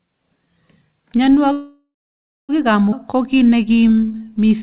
Mnyenwokik ab ko ki nekim missing.